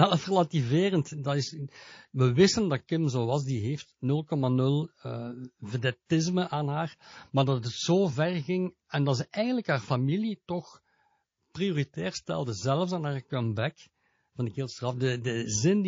zelfrelativerend. Dat is, we wisten dat Kim zo was, die heeft 0,0 uh, eh, aan haar. Maar dat het zo ver ging en dat ze eigenlijk haar familie toch prioritair stelde, zelfs aan haar comeback. Vond ik heel straf. De, de zin die